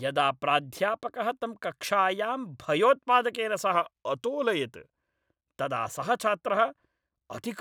यदा प्राध्यापकः तं कक्षायां भयोत्पादकेन सह अतोलयत्, तदा सः छात्रः